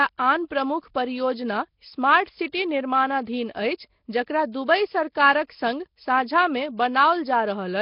आन प्रमुख परियोजना स्मार्ट सिटी निर्माणाधीन अछि, जकरा दुबई सरकारक सङ्ग साझामे बनाओल जा रहल